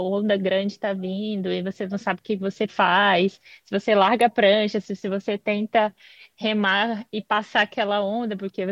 onda grande está vindo e você não sabe o que você faz, se você larga a prancha, se, se você tenta remar e passar aquela onda, porque